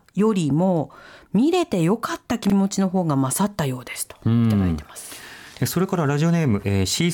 よりも見れてよかった気持ちの方が勝ったようですといただいてます。それからラジオネーム、えー、シー